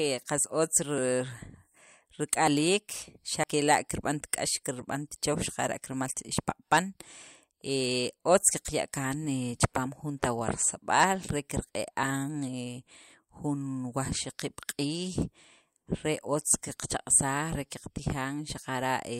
qas otz rr rik'aliil xa' kela' kirb'ant k'ax, kirb'an chuj, xaqara' kirmalt ixpaq'pan, otz qaya' kaan chipaam jun tawarsib'al re kirq'i'an jun he wajxaqiib' q'iij re otz qaqchaq'ajsaj re qatijan xaqara'